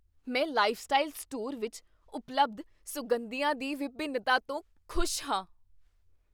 ਮੈਂ Lifestyle store ਵਿੱਚ ਉਪਲਬਧ ਸੁਗੰਧੀਆਂ ਦੀ ਵਿਭਿੰਨਤਾ ਤੋਂ ਖ਼ੁਸ਼ ਹਾਂ।